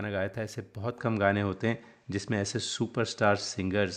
गाया था ऐसे बहुत कम गाने होते हैं जिसमें ऐसे सुपरस्टार सिंगर्स